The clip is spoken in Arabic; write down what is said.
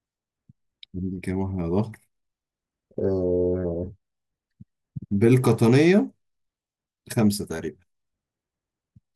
عندي كام واحدة ظهر آه، بالقطنية خمسة تقريبا